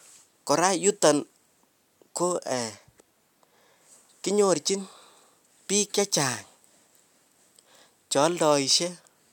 kora yuton ko kinyorchin biik chechang' cheoldoisie,